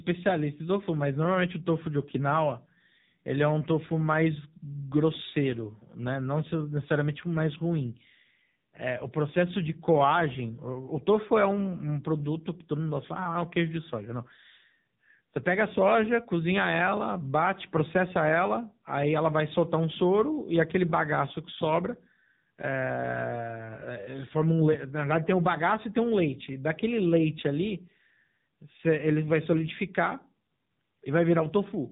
especialista em tofu, mas normalmente o tofu de Okinawa, ele é um tofu mais grosseiro, né? Não necessariamente mais ruim. É, o processo de coagem, o, o tofu é um, um, produto que todo mundo fala, ah, é o queijo de soja, não. Você pega a soja, cozinha ela, bate, processa ela, aí ela vai soltar um soro e aquele bagaço que sobra, é, é ele forma um le... na verdade tem um bagaço e tem um leite. Daquele leite ali, ele vai solidificar e vai virar um tofu.